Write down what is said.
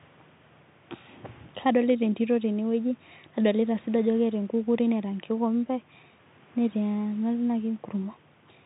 Kadolita entito tenewoji, nadolita sii ajo keeta enkukuri neeta enkikombe. Netii embakit enkurma.